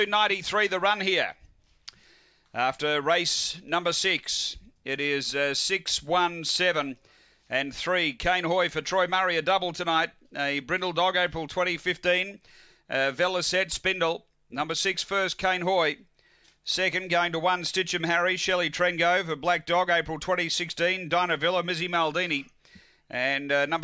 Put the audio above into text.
22.93 the run here. After race number six, it is uh, 6 1 7 and 3. Kane Hoy for Troy Murray, a double tonight. A Brindle Dog, April 2015. Uh, Vela set Spindle. Number six first, Kane Hoy. Second, going to one, Stitchem Harry, Shelley Trengo for Black Dog, April 2016, Dinah Villa, Mizzy Maldini. And uh, number